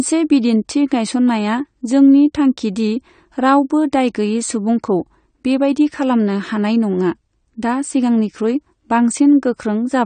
मोनसे बिदिन्थि गायसन्नाया जोंनि थांखिदि रावबो दायगैयै सुबुंखौ बेबायदि खालामनो हानाय नङा, दा सिगांनिख्रुइ बांसिन गोख्रों जाबाय।